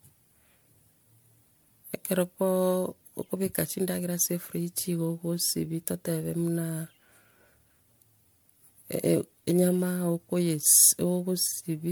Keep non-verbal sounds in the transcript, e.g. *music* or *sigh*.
ekeroo okobeka chindagera ase efridge nigo ogosibia totebe buna *hesitation* e- enyama, okoyes- okosibia